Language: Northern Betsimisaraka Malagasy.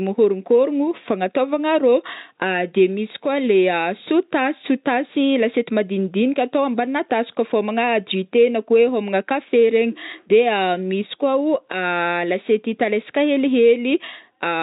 mihôronkôrogno fagnataovagna rô de misy koa le sous tasse sous tasy lasiety madinidinika atao ambaninà tasy kaofa homagna dite na koa hoe hômagna kafe regny de misy koa o lasiety talesaka helihely